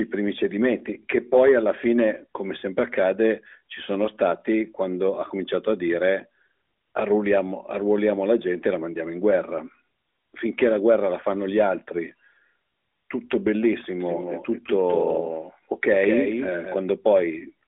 i primi cedimenti, che poi alla fine, come sempre accade, ci sono stati quando ha cominciato a dire arruoliamo, arruoliamo la gente e la mandiamo in guerra. Finché la guerra la fanno gli altri, tutto bellissimo e tutto ok, eh, quando poi